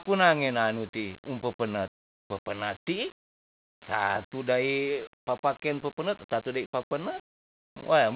paku nange nanu ti um pepenet pepenet ti'i satu dai papaken pepenet satu dai pepenet e